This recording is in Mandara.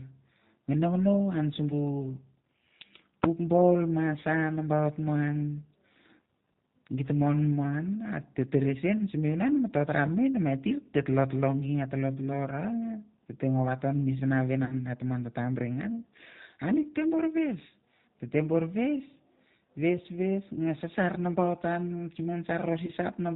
nginonginou an sibu pouk boul ma sa nabaot mo an. Gita mon mo an, ate tere sien, sim unan mi to tara nemei, teme tir tete tolo tolo gie, nge tolotolo ra, tete ngo vaton misana vien eh taman tete tambere ngan, atete bur view, tete bur vies, vies, vies nge sasar nabaut an, siman sar ro sisiat